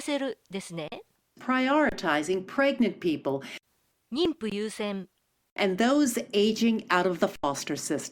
せるですね prioritizing pregnant people 妊婦優先 and those aging out of the foster system